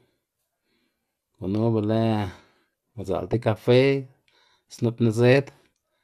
gunu be lë udza'l ti kafe snu'p nezed